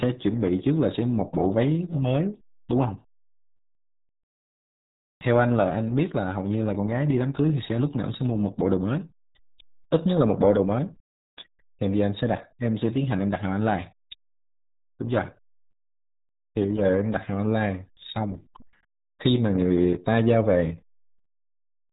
sẽ chuẩn bị trước là sẽ một bộ váy mới đúng không? Theo anh là anh biết là hầu như là con gái đi đám cưới thì sẽ lúc nào cũng sẽ mua một bộ đồ mới, ít nhất là một bộ đồ mới. Thì bây giờ em sẽ đặt, em sẽ tiến hành em đặt hàng online, đúng chưa? Thì bây giờ em đặt hàng online xong, khi mà người ta giao về